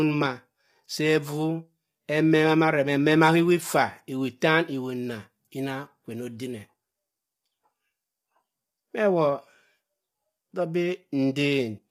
nduma sa evu emamaa ka ewu itta iwu ittam iwu inaa yina keve ono odina me wor ndok bi nden